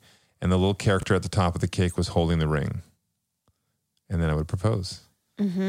And the little character at the top of the cake was holding the ring. And then I would propose. Mm-hmm